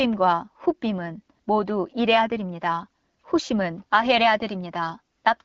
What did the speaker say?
숫빔과 훗빔은 모두 일의 아들입니다. 후심은 아헬의 아들입니다.